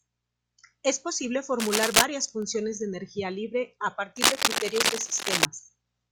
Es posible formular varias funciones de energía libre a partir de criterios de sistemas.